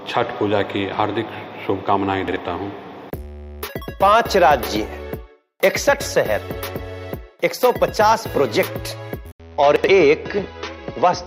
छठ पूजा की हार्दिक शुभकामनाएं देता हूं। पांच राज्य इकसठ शहर 150 प्रोजेक्ट और एक वास्तु